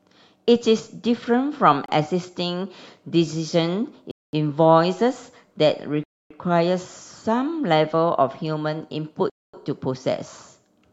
it is different from existing invoices that requires some level of human input to process